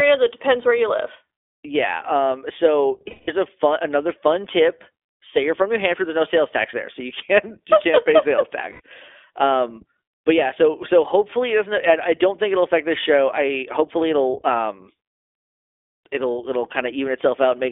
that depends where you live. Yeah. Um. So here's a fun, another fun tip. Say you're from New Hampshire. There's no sales tax there, so you can't you can't pay sales tax. Um. But yeah. So so hopefully it doesn't. I, I don't think it'll affect this show. I hopefully it'll um. It'll it'll kind of even itself out and make